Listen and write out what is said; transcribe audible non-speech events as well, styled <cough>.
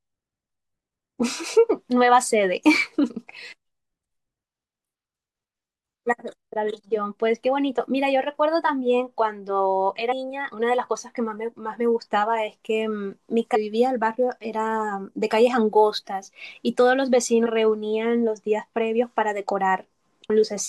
<laughs> nueva sede. La tradición, pues qué bonito. Mira, yo recuerdo también cuando era niña, una de las cosas que más me, más me gustaba es que mm, mi calle, vivía el barrio, era mm, de calles angostas y todos los vecinos reunían los días previos para decorar con